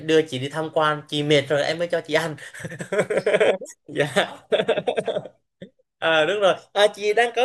đưa chị đi tham quan, chị mệt rồi em mới cho chị ăn. Dạ. à đúng rồi à, chị đang có